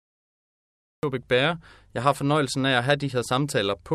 Fjordbæk Bære. Jeg har fornøjelsen af at have de her samtaler på